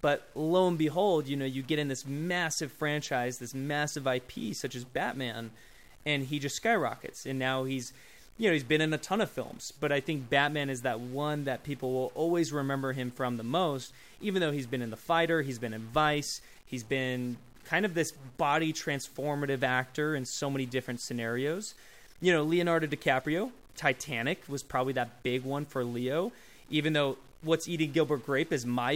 But lo and behold, you know, you get in this massive franchise, this massive IP such as Batman, and he just skyrockets. And now he's, you know, he's been in a ton of films. But I think Batman is that one that people will always remember him from the most, even though he's been in The Fighter, he's been in Vice, he's been kind of this body transformative actor in so many different scenarios. You know, Leonardo DiCaprio, Titanic was probably that big one for Leo, even though What's Eating Gilbert Grape is my